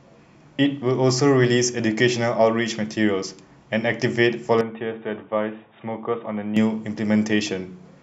it will also release educational outreach materials and activate volunteers to advise smokers on the new implementation